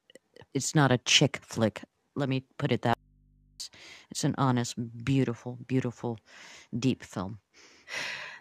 it's not a chick flick. Let me put it that is. It's an honest, beautiful, beautiful, deep film.